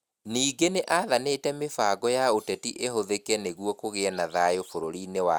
Ningĩ nĩ aathanĩte mĩbango ya ũteti ĩhũthĩke nĩguo kũgĩe na thayũ bũrũri-inĩ wa